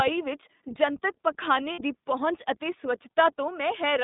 ਵਿੱਚ ਜਨਤਕ ਪਖਾਨੇ ਦੀ ਪਹੁੰਚ ਅਤੇ ਸਵੱਛਤਾ ਤੋਂ ਮੈਂ ਹੈਰਾਨ